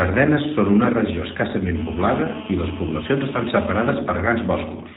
Ardenes són una regió escassament poblada i les poblacions estan separades per grans boscos.